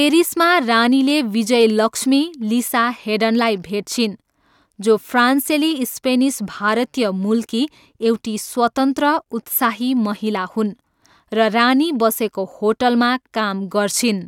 पेरिसमा रानीले विजयलक्ष्मी, लिसा हेडनलाई भेट्छिन् जो फ्रान्सेली स्पेनिस भारतीय मूलकी एउटी स्वतन्त्र, उत्साही महिला हुन् र रानी बसेको होटलमा काम गर्छिन्।